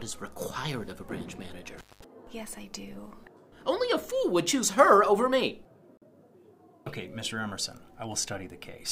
is required of a branch manager. Yes, I do. Only a fool would choose her over me. Okay, Mr. Emerson, I will study the case.